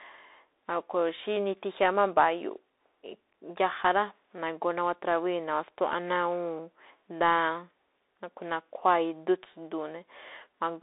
A̱ꞌkhue̱n xí niti máꞌ jia máꞌ mba̱yo̱ꞌ, yaja rá, nagoo nawatrawíi̱ ne̱, nawastuꞌán ná awúun daan na- nakhuáa idú tsu̱du̱u̱ ne̱. Nagoo